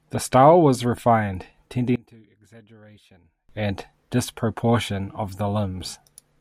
The style was refined, tending to exaggeration and disproportion of the limbs.